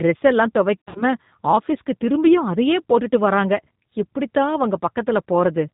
Dress எல்லாம் தொவைக்காம ஆஃபீஸ்க்கு திரும்பியும் அதையே போட்டுட்டு வராங்க எப்படி தான் அவங்க பக்கத்துல போறது?